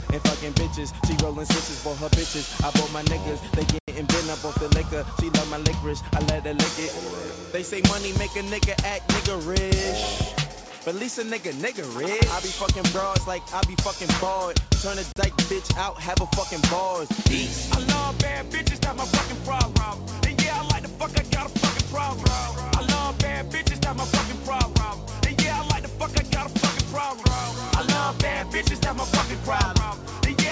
and fucking bitches. She rolling switches for her bitches. I bought my niggas, they getting bent up off the liquor. She love my licorice, I let her lick it. They say money make a nigga act niggerish. But Lisa least a nigga, nigga rich. I be fucking broads like I be fucking bald. Turn a dyke bitch out, have a fucking bars. Peace. I love bad bitches, that's my fucking problem. And yeah, I like the fuck, I got a fucking problem. I love bad bitches, that's my fucking problem. And yeah, I like the fuck, I got a fucking problem. I love bad bitches, that's my fucking problem. And yeah,